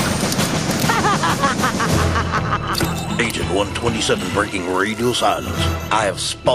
127 breaking radio silence. I have spotted